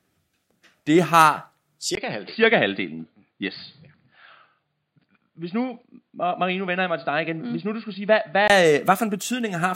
Det har... Cirka halvdelen. Cirka halvdelen, yes hvis nu, Marie, nu vender jeg mig til dig igen. Mm. Hvis nu du skulle sige, hvad, hvad, øh, hvad for en betydning har